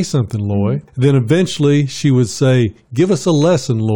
something, mm-hmm. Loy. Mm-hmm. Then eventually she would say, Give us a lesson,